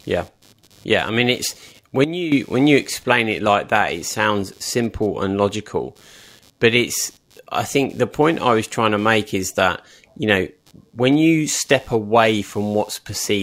Yeah, yeah. I mean, it's when you when you explain it like that, it sounds simple and logical, but it's. I think the point I was trying to make is that you know when you step away from what's perceived